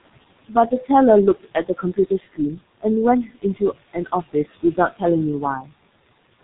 but the teller looked at the computer screen and went into an office without telling me why